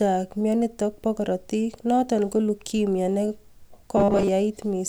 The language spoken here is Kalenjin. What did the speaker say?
chechang myonitok bo korotik noton ko leukemia nekakoyait